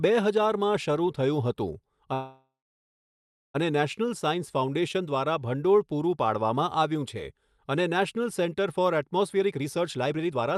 બે હજારમાં શરૂ થયું હતું અને નેશનલ સાયન્સ ફાઉન્ડેશન દ્વારા ભંડોળ પૂરું પાડવામાં આવ્યું છે અને national centre for atmospheric research library દ્વારા